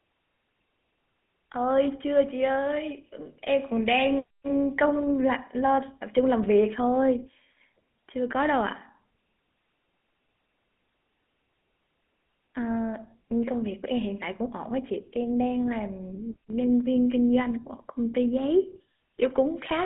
Ôi chưa chị ơi. Em còn đang công là, lo tập trung làm việc thôi. Chưa có đâu ạ. À, công việc của em hiện tại cũng ổn á chị. Em đang làm nhân viên kinh doanh của công ty giấy. Kiểu cũng khá